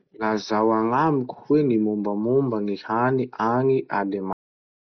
Lazao agnamiko hoe gny mombamomba gny hany agny Alemaina?